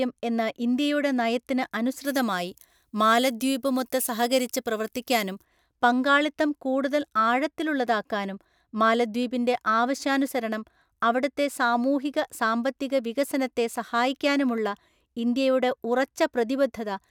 എന്ന ഇന്ത്യയുടെ നയത്തിന് അനുസൃതമായി മാലദ്വീപുമൊത്ത് സഹകരിച്ച് പ്രവര്ത്തിക്കാനും, പങ്കാളിത്തം കൂടുതല്‍ ആഴത്തിലുള്ളതാക്കാനും, മാലദ്വീപിന്റെ ആവശ്യാനുസരണം അവിടത്തെ സാമൂഹിക, സാമ്പത്തിക വികസനത്തെ സഹായിക്കാനുമുള്ള ഇന്ത്യയുടെ ഉറച്ച പ്രതിബദ്ധത